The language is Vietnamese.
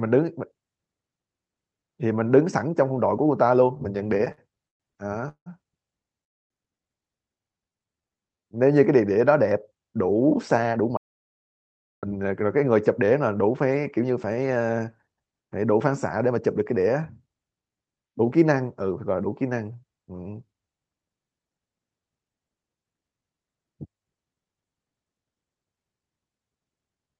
mình đứng thì mình đứng sẵn trong khung đội của người ta luôn mình nhận đĩa đó. nếu như cái địa đĩa đó đẹp đủ xa đủ mạnh mình à, rồi cái người chụp đĩa là đủ phải kiểu như phải ờ, phải đủ phản xạ để mà chụp được cái đĩa đủ kỹ năng ừ phải gọi là đủ kỹ năng ừ.